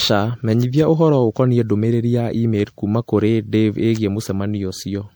Asha menyithia ũhoro ũkonĩĩ ndũmĩrĩri ya i-mīrū kuuma kũrĩ Dave ĩgiĩ mũcemanio ũcio.